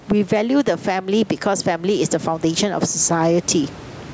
we value the family because family is the foundation of society